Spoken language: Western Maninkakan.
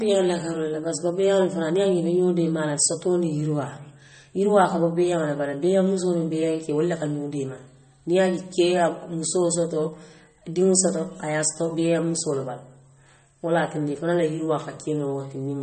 beeyaŋolu fanaŋ na karoo la le parisek beyaŋolu fanaŋniŋ i ye a je i be ñoŋ deemaa la soto niŋ yiriwaa la, yiriwaa kabo baayaŋo le bala. Beeyanmusoo niŋ beeyankee wolu le ka ñoŋdeema niŋ i ye a je kee ye musoo, diŋo soto a ye a sotobeeyanmusoo le a, wo le ye a tinna i faŋ na yiriwaa ka ke wo le ti miŋ mu